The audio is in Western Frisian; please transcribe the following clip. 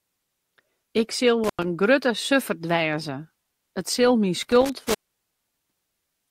Ik sil in grutte suffert wêze, it sil myn